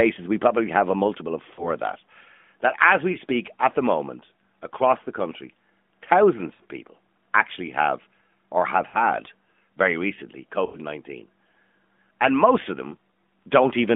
cases, we probably have a multiple of four of that. That as we speak at the moment, across the country, thousands of people actually have or have had very recently COVID 19. And most of them don't even